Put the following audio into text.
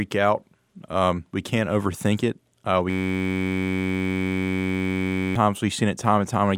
out. Um, we can't overthink it. Uh, we times we've seen it time and time